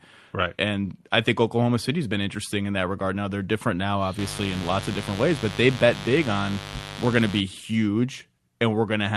Right. And I think Oklahoma City's been interesting in that regard. Now they're different now, obviously, in lots of different ways, but they bet big on we're going to be huge and we're going to